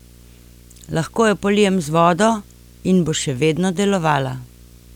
Lahko jo polijem z vodo in bo še vedno delovala!